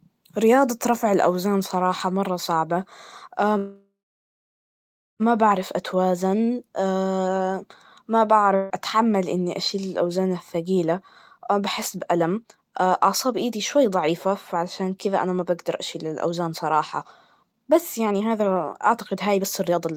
رياضة رفع الأوزان صراحة, مرة صعبة, ما بعرف أتوازن, ما بعرف أتحمل إني أشيل الأوزان الثقيلة, بحس بألم, أعصاب إيدي شوي ضعيفة, فعشان كدا ما بقدر أشيل الأوزان صراحة, بس يعني هذا, أعتقد هاي بس الرياضة